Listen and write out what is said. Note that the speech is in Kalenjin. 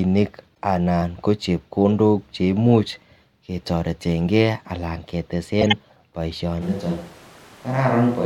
anan ko chepkondok che imuche ketoretengee ana ketesen boishoniton. Kararan